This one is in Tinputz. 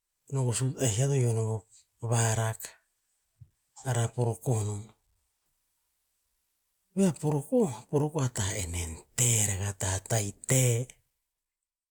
no ko sut en ya to ioh non pa varak, arah porokoh nom. E veh a porokoh, porokoh a ta enen te rara a tatai teh.